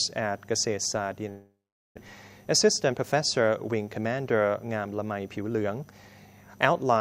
at Kasetsart Assistant Professor Wing Commander Ngam Lamai Piu Leung outlined